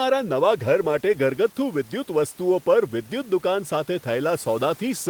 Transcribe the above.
મારા નવા ઘર માટે ઘરગથ્થુ વિદ્યુત વસ્તુઓ પર વિદ્યુત દુકાન સાથે થયેલા સોદાથી